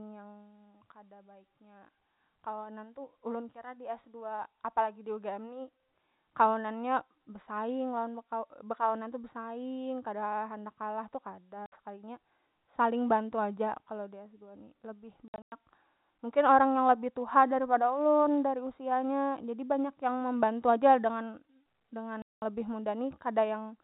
yang kada baiknya, kawanan tu ulun kira di s2 apalagi di ugm ni kawannya besaing lawan bekawanan tu besaing kada handak kalah tu kada sekalinya saling bantu aja kalo di s2 ni lebih banyak mungkin orang yang lebih tuha dari pada ulun dari usia nya jadi banyak yang membantu aja dengan- dengan lebih muda ni kada yang